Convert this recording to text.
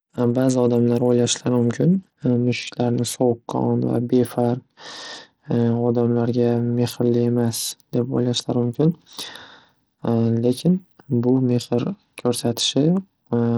Ba'zi odamlar o'ylashlari mumkin mushuklarni sovuqqon va befarq, odamlarga mehrli emas deb o‘ylashlari mumkin. Lekin bu mehr ko‘rsatishi